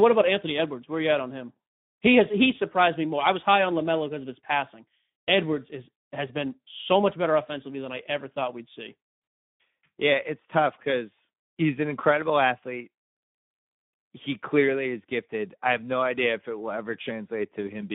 what about Anthony Edwards? Where are you at on him? He has he surprised me more. I was high on Lamelo because of his passing. Edwards is has been so much better offensively than I ever thought we'd see. Yeah, it's tough because he's an incredible athlete. He clearly is gifted. I have no idea if it will ever translate to him